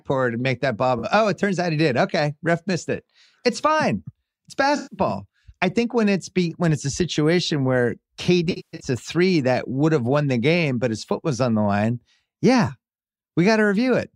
backboard and make that ball? Oh, it turns out he did. Okay, ref missed it. It's fine. It's basketball. I think when it's be when it's a situation where KD hits a three that would have won the game, but his foot was on the line, yeah, we got to review it.